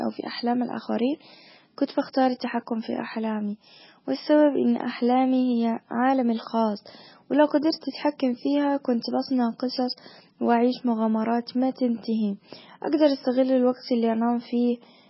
او في احلام الاخرين. كنت بختار التحكم في احلامي. والسبب ان احلامي هي عالمي الخاص. ولو قدرت اتحكم فيها كنت بصنع قصص واعيش مغامرات ما تنتهي اقدر استغل الوقت اللي انام فيه